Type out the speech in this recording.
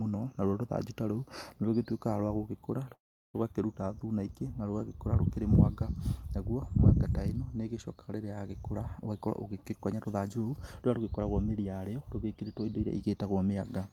mũno na rũo rũthanju ta rũu nĩ rũgĩtũĩkaga rwa gũgĩkũra rũgakĩruta thuna ingĩ na rũgagĩkũra rũkĩrĩ mwanga, nayo mĩanga ta ĩno nĩ ĩgĩcokaga rĩrĩa ya gĩkũra ũgagĩkorwo ũgĩkĩgonya rũthanju rũu rũrĩa rũgĩkoragwo mĩri yario rũgĩkĩrĩtwo indo iria igĩtagwo mĩaga.